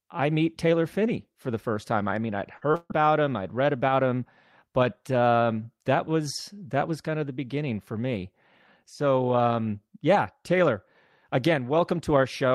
I meet Taylor Phinney for the first time. I mean, I'd heard about him, I'd read about him, but um, that was that was kind of the beginning for me. So um, yeah, Taylor, again, welcome to our show,